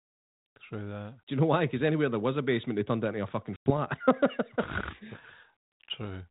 True that. Do you know why? Because anywhere there was a basement, they turned it into a fucking flat. true.